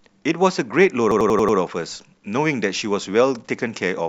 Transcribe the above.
it was a great load off us knowing that she was well taken care